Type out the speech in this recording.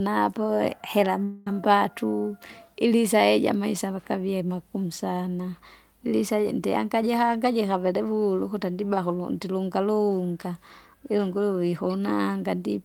na apo hera mbambatu, ili saiji amaisa vakavie makumu sana. Ilisaji ndihangaji hangajika velevulu ukuti ndiba kulundi ndilungalunga, iyo nguruwe nguruwe ihonanga nipata